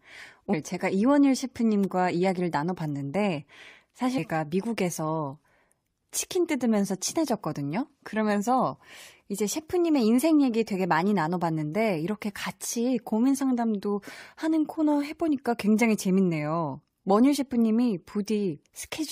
오늘 제가 이원일 셰프님과 이야기를 나눠봤는데, 사실 저희가 미국에서 치킨 뜯으면서 친해졌거든요. 그러면서 이제 셰프님의 인생 얘기 되게 많이 나눠봤는데, 이렇게 같이 고민 상담도 하는 코너 해보니까 굉장히 재밌네요. 머뉴 셰프님이 부디 스케줄이